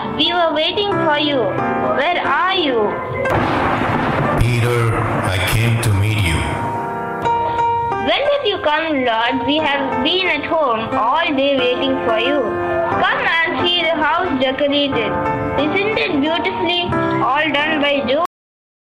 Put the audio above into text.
we were waiting for you. Where are you? Come, Lord, we have been at home all day waiting for you. Come and see the house decorated. Isn't it beautifully all done by you?